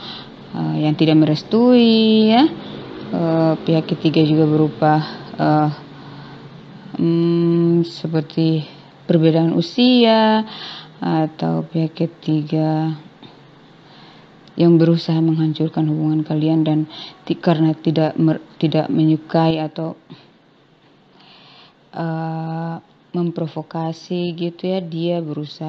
uh, yang tidak merestui ya uh, pihak ketiga juga berupa uh, um, seperti perbedaan usia atau pihak ketiga yang berusaha menghancurkan hubungan kalian dan karena tidak mer- tidak menyukai atau uh, memprovokasi gitu ya dia berusaha